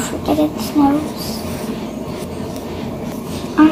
forget its nose,